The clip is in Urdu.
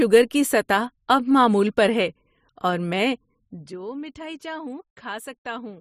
شوگر کی سطح اب معمول پر ہے اور میں جو میٹھائی چاہوں کھا سکتا ہوں۔